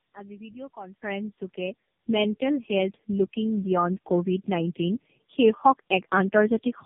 আজি ভিডিঅ কনফাৰেন্সযোগে mental health looking beyond COVID nineteen শীৰ্ষক এক আন্তৰ্জাতিক